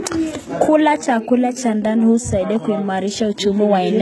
Kula chakula cha ndani husaidia kuimarisha uchumi wa eneo.